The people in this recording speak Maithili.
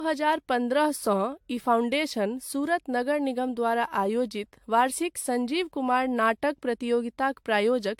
हजार पन्द्रह सँ ई फाउंडेशन सूरत नगर निगम द्वारा आयोजित वार्षिक संजीव कुमार नाटक प्रतियोगिताक प्रायोजक